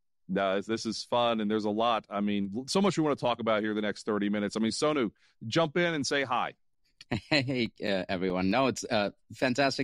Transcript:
no, this is fun, and there's a lot. I mean, so much we want to talk about here the next 30 minutes. I mean, Sonu, jump in and say hi. Hey, uh, everyone. No, it's uh, fantastic